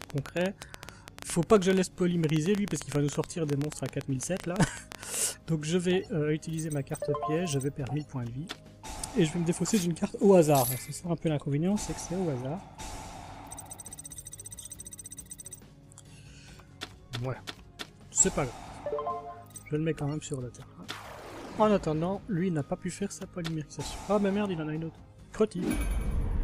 concret. Faut pas que je laisse polymériser lui, parce qu'il va nous sortir des monstres à 4007 là. Donc je vais euh, utiliser ma carte piège, je vais perdre 1000 points de vie. Et je vais me défausser d'une carte au hasard. C'est ça un peu l'inconvénient, c'est que c'est au hasard. Ouais. C'est pas grave. Je le mets quand même sur la terre. En attendant, lui n'a pas pu faire sa polymérisation. Ah mais bah merde, il en a une autre. Crotty.